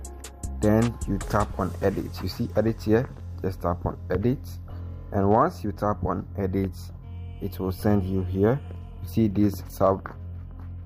then you tap on edit you see edit here just tap on edit and once you tap on edit it will send you here you see these sub